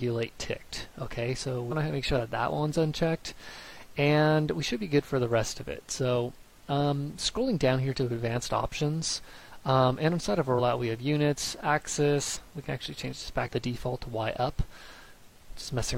ticked. Okay, so we want to make sure that that one's unchecked, and we should be good for the rest of it. So um, scrolling down here to advanced options, um, and inside of our rollout we have units, axis, we can actually change this back the default Y up. Just messing